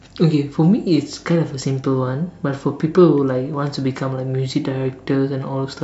okay for me is kind of a simple one but for people who like want to become like music director and all those stuff